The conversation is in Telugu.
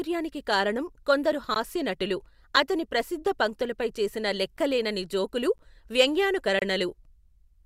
ప్రాచుర్యానికి కారణం కొందరు హాస్య నటులు అతని ప్రసిద్ధ పంక్తులపై చేసిన లెక్కలేనన్ని జోకులు, వ్యంగ్యానుకరణలు.